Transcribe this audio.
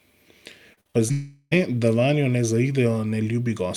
Pazite da vanjo ne zaidejo neljubi